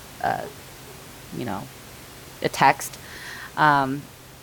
uh, you know a text um,